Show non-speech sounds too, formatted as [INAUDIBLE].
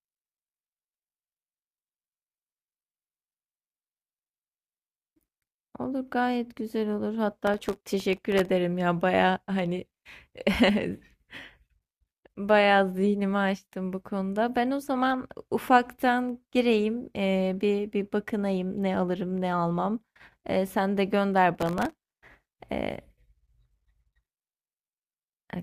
Olur gayet güzel olur. Hatta çok teşekkür ederim ya baya hani [LAUGHS] baya zihnimi açtım bu konuda. Ben o zaman ufaktan gireyim e, bir bir bakınayım ne alırım ne almam. E, sen de gönder bana. E,